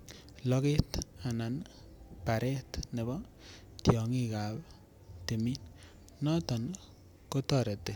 loket anan baret nebo tyongikab timin. Noton kotoreti